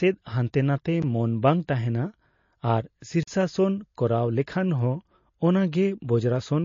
ᱥᱮᱫ ᱦᱟᱱᱛᱮᱼᱱᱟᱛᱮ ᱢᱚᱱ ᱵᱟᱝ ᱛᱟᱦᱮᱱᱟ᱾ ᱟᱨ ᱥᱤᱨᱥᱟᱥᱚᱱ ᱠᱚᱨᱟᱣ ᱞᱮᱠᱷᱟᱱ ᱦᱚᱸ ᱚᱱᱟᱜᱮ᱾ ᱵᱚᱡᱨᱟᱥᱚᱱ